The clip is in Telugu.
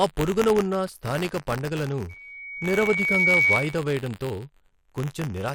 మా పొరుగున ఉన్న స్థానిక పండగలను నిరవధికంగా వాయిదా వేయడంతో కొంచెం